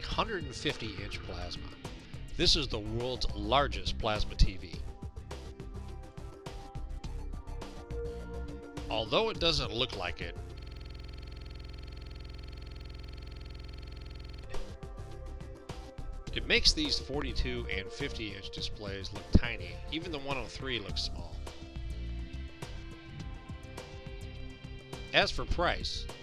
150 inch plasma. This is the world's largest plasma TV. Although it doesn't look like it, It makes these 42 and 50 inch displays look tiny, even the 103 looks small. As for price,